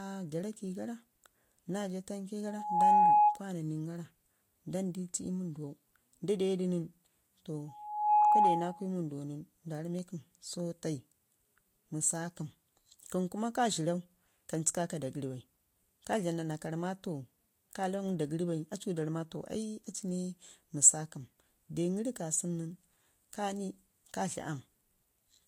naajaa raki gara, naa jaa tamke gara sai dandu lavananin gara danditu ii wəndwau, ndadedu nən kwa de nakun ii wəndu wau nən nda rammau to sotai nəsakəm, kəm kuma ka zhirrau kanci kaka dagəri bai ka dlam naa na ka ramma to ka launa daageri bai acu da ramma to accu məsakə don gəri kasu nən. Kani ka dli aam